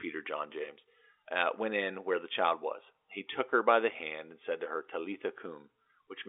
peter john james uh, went in where the child was. He took her by the hand and said to her, Talitha cum, which